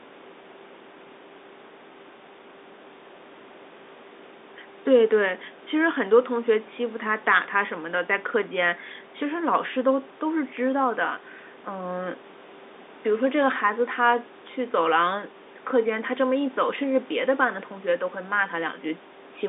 对对，其实很多同学欺负他、打他什么的，在课间，其实老师都都是知道的。嗯，比如说这个孩子他去走廊课间，他这么一走，甚至别的班的同学都会骂他两句，欺